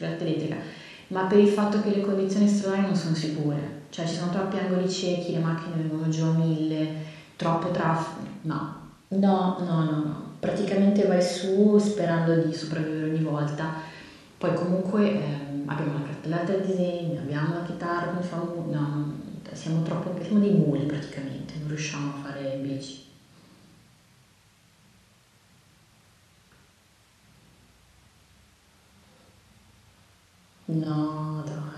bicicletta elettrica, ma per il fatto che le condizioni stradali non sono sicure, cioè ci sono troppi angoli ciechi, le macchine vengono giù a mille, troppo traffico, no, No, no, no, no. Praticamente vai su sperando di sopravvivere ogni volta. Poi comunque ehm, abbiamo la cartelletta del disegno, abbiamo la chitarra quando fa mu- No, no, siamo troppo... siamo dei muli praticamente, non riusciamo a fare in bici. No, dai.